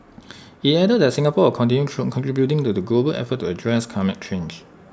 IT added that Singapore will continue from contributing to the global effort to address climate change